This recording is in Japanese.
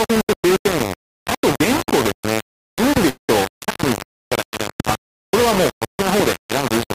本当高性能あと言語ですねイングリッシュとチャイニーズから選べますこれはもうお好きな方で選んでいいと